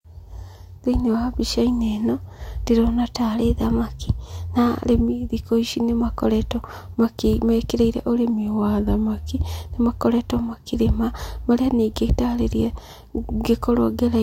Thĩĩnĩ wa mbĩca-ĩnĩ ĩno ndĩrona tarĩ thamaki na arĩmi thĩkũ ĩcĩ nĩmakoretwo magĩkĩrĩra ũrĩmĩ wa thamaki nĩmakoretwo makĩrĩma marĩa nĩe ĩngĩtarĩrĩa ĩngĩkorwo gĩreĩĩre